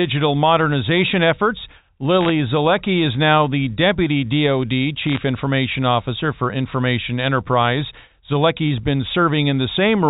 digital modernization efforts. Lily Zeleke is now the Deputy DoD Chief Information Officer for Information Enterprise. Zeleke's been serving in the same